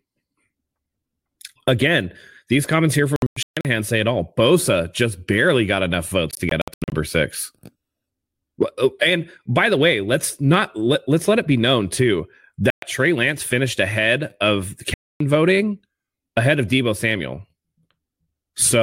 again, these comments here from Shanahan say it all. Bosa just barely got enough votes to get up to number six. Oh, and by the way, let's not let, let's let it be known too that Trey Lance finished ahead of the captain voting ahead of Deebo Samuel.